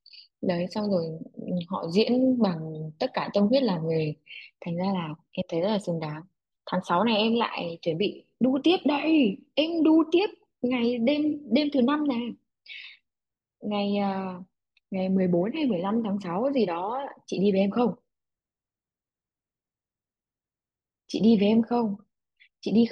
đấy xong rồi ừ, họ diễn bằng tất cả tâm huyết làm nghề thành ra là em thấy rất là xứng đáng tháng sáu này em lại chuẩn bị đu tiếp đây em đu tiếp ngày đêm đêm thứ năm này ngày à, ngày 14 hay 15 tháng 6 gì đó chị đi với em không chị đi với em không chị đi